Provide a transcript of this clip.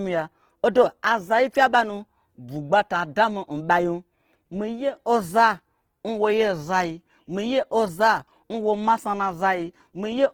myiya odo azayi pya n banu bwugba. ta dami nbai miye oza n woye nzai, miye oza n womasna nna zai. miye